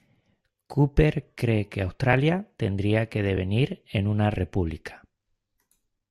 Cooper cree que Australia tendría que devenir en una república.